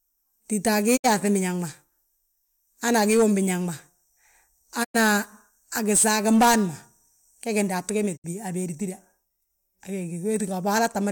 Tita gii yaaŧim biñaŋ ma, hana gii womin biñaŋ ma, han gisaagim bâan ma gee ge méti a béedi tída, wee tínga haa tta mada